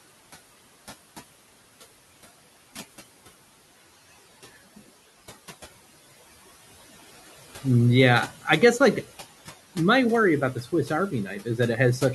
Mm, Yeah, I guess like my worry about the Swiss Army knife is that it has such